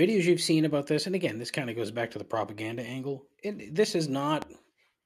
videos you've seen about this and again this kind of goes back to the propaganda angle and this is not